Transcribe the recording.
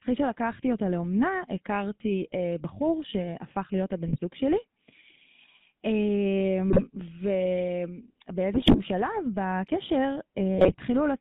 אחרי שלקחתי אותה לאומנה, הכרתי אה, בחור שהפך להיות הבן זוג שלי. אמ, ובאיזשהו שלב בקשר אה, התחילו